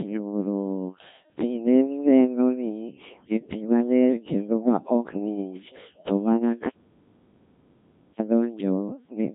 gi luoro. Pi ne neno ni a e pi ma ler kendo ma ne ok ng'ich, to manan adonjo en